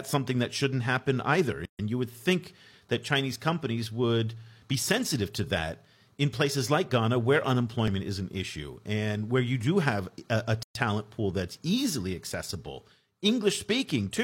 something that shouldn't happen either. And you would think that Chinese companies would be sensitive to that in places like Ghana where unemployment is an issue and where you do have a, a talent pool that's easily accessible, English speaking too.